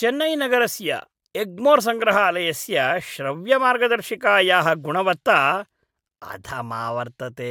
चेन्नैनगरस्य एग्मोर् सङ्ग्रहालयस्य श्रव्यमार्गदर्शिकायाः गुणवत्ता अधमा वर्तते।